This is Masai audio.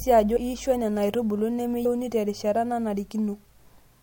sii Ajo iishwa Nena aitubulu nemeyieuni terishata nanarikino.